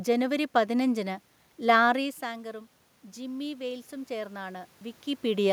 ജനുവരി പതിനഞ്ചിന് ലാറി സാംഗറും ജിമ്മി വെയിൽസും ചേർന്നാണ് വിക്കിപീഡിയ